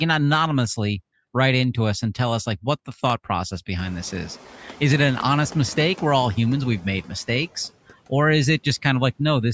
anonymously write into us and tell us like what the thought process behind this is. Is it an honest mistake? We're all humans. We've made mistakes. Or is it just kind of like, no, this